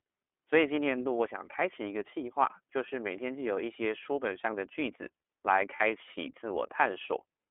所以，今年度我想开启一个计划，就是每天就有一些书本上的句子，来开启自我探索。